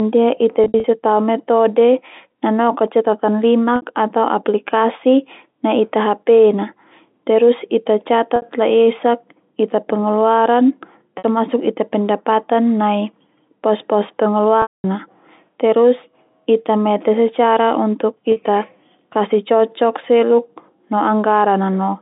ndia Ita bisa tao metode nanoka catatan limak atau aplikasi nai Ita hapena terus Ita catat laiesak Ita pengeluaran termasuk Ita pendapatan nai pos-pos pengeluaran a terus Ita mete secara untuk Ita kasih cocok seluk no anggaran a